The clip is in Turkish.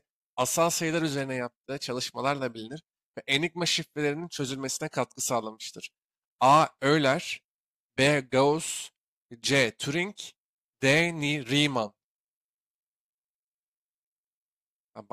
asal sayılar üzerine yaptığı çalışmalarla bilinir ve enigma şifrelerinin çözülmesine katkı sağlamıştır? A. Euler B. Gauss C. Turing D. Ni- Riemann Ha,